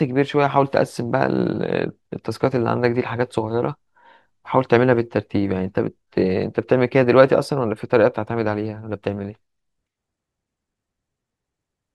كبير شويه حاول تقسم بقى ال- التاسكات اللي عندك دي لحاجات صغيره حاول تعملها بالترتيب يعني انت بت... انت بتعمل كده دلوقتي اصلا ولا في طريقه بتعتمد عليها ولا بتعمل ايه؟